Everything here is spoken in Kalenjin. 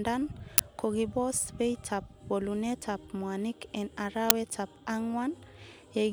kokibos beita bolunetab mwanik en arawetab angwan,